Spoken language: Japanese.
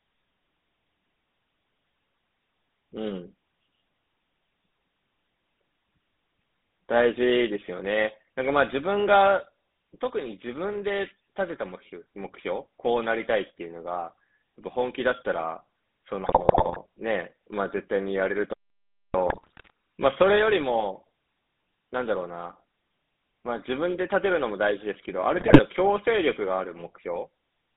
うん。大事ですよね。なんかまあ自分が、特に自分で立てた目標、目標、こうなりたいっていうのが、やっぱ本気だったら、その、ね、まあ絶対にやれるとど、まあそれよりも、なんだろうな、まあ自分で立てるのも大事ですけど、ある程度強制力がある目標。